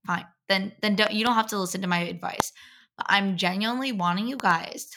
Fine. Then then don't you don't have to listen to my advice. But I'm genuinely wanting you guys